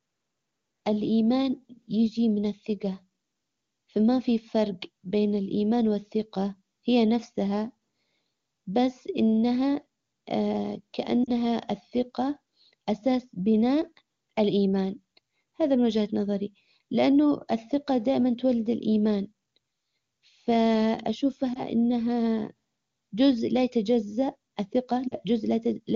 الايمان يجي من الثقة. فما في فرج بين الايمان والثقة هي نفسها بس انها كانها الثقة اساس بناء الايمان. هذا من وجهة نظري. لانه الثقة دائما تولد الايمان فاشوفها انها جزء لا يتجزأ الثقة لا جزء لا